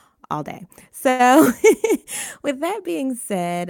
all day. So, with that being said,